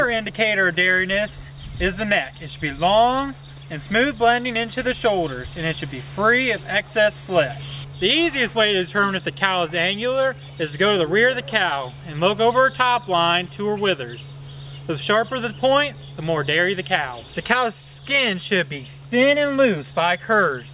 indicator of dairiness is the neck. It should be long and smooth blending into the shoulders, and it should be free of excess flesh. The easiest way to determine if the cow is angular is to go to the rear of the cow and look over her top line to her withers. The sharper the point, the more dairy the cow. The cow's skin should be thin and loose like hers,